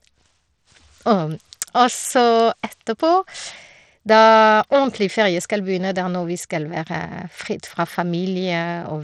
Og så etterpå, da ordentlig ferie skal begynne, der når vi skal være fritt fra familie og